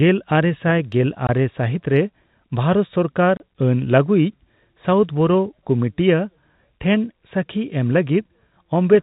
ᱜᱮᱞᱟᱨᱮᱥᱟᱭ ᱜᱮᱞᱟᱨᱮ ᱥᱟᱹᱦᱤᱛ ᱨᱮ ᱵᱷᱟᱨᱚᱛ ᱥᱚᱨᱠᱟᱨ ᱟᱹᱱ ᱞᱟᱹᱜᱩᱭᱤᱡ ᱥᱟᱣᱩᱛᱷᱵᱚᱨᱚ ᱠᱩᱢᱩᱴᱤᱭᱟᱹ ᱴᱷᱮᱱ ᱥᱟᱹᱠᱷᱤ ᱮᱢ ᱞᱟᱹᱜᱤᱫ